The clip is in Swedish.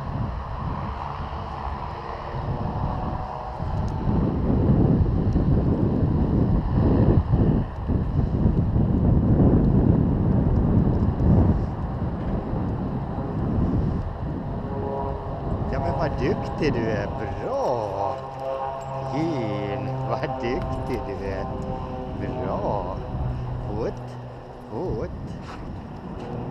duktig du är. Bra! Fin! Vad duktig du är. Bra! Åt, åt.